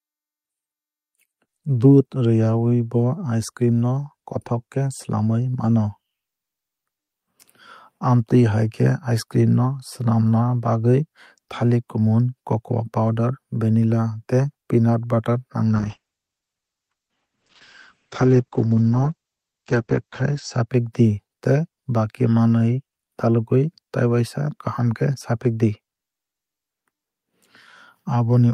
Dudh ruyawui bo ice cream no kothok khe swlamwui mano. Amtwui hai ice cream no swnamna bagwui thalik kumun cocoa powder vanilla tei peanut butter nangnai. Thalik kumun no kepek khai sapikdi tei baki manwui dalogwui tai waisa kaham khe sapikdi. Aboni